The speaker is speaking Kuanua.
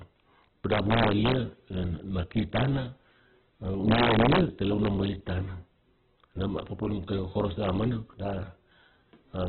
pada vung malia, na na ki tana, una ian ia, tale una mait tana. Nam a papalum kai ra kokoros damana. A,